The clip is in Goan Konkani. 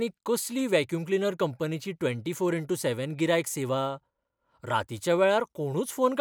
आनीक कसली व्हॅक्यूम क्लिनर कंपनीची ट्वेंटी फोर इन्टू सेवन गिरायक सेवा! रातीच्या वेळार कोणूच फोन